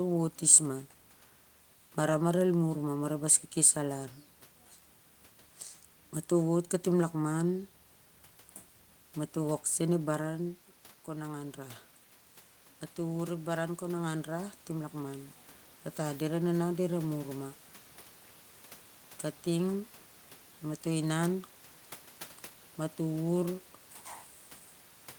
vot is ma lar mur ma ma to vot katim an lakman ma to vur sen ep baran kon angan rah tata dira e nana dira mar ma katim ma to inan